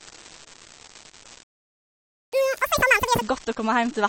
Også i sommeren så blir det så godt å komme heim til